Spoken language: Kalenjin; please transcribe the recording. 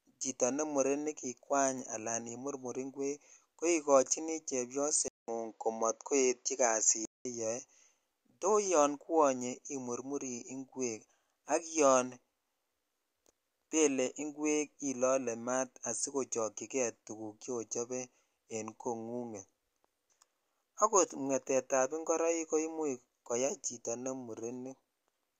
chito ne murenik ikwany al imurur ingwek ko ikochini chbyosengung ko matkoetyi kasit neyoo yo yon keonyev imurmur ingwek ak yo bele ingwek ilolee maat asikochokchikei tuguk chochobe en kongunget akot mwetet ab ingoroik ko imuch koyai chito ne murenik.